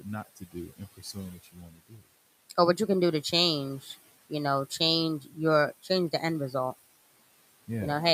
not to do in pursuing what you want to do. Or what you can do to change you know change your change the end result yeah. you know hey